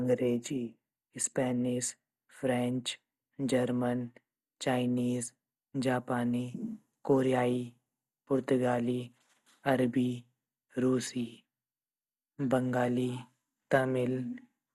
अंग्रेज़ी, Spanish, French, German, Chinese, जापानी, कोर्याई, पुर्तगाली, अरबी, रूसी, बंगाली, तमिल,